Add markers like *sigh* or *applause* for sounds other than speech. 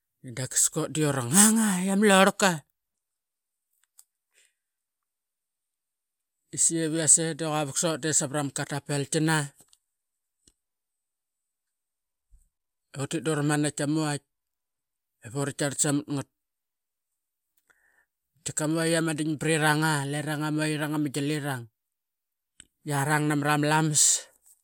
daviut de uranga *noise* i ama horlka. Sai iviase da qua vukpuk sot de savarama kat katapeltina iv utit duramali rama uvait ip ura tarlat samat ngat. Qatika muait i ama dingbrirang ama gialirang i arang namarama lamas